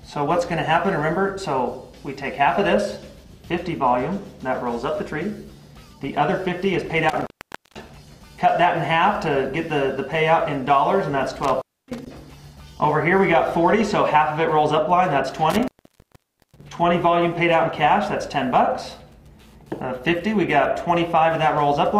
So what's gonna happen, remember, so we take half of this, 50 volume, that rolls up the tree. The other 50 is paid out Cut that in half to get the, the payout in dollars, and that's Over here we got 40, so half of it rolls up line, that's 20. 20 volume paid out in cash, that's 10 bucks uh, 50, we got 25 of that rolls up